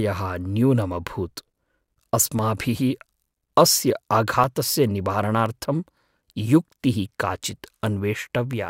आयः न्यून्यभूत्! अस्माभिः अस्य आघातस्य निवारणार्थं युक्तिः काचिद् अन्वेष्टव्या।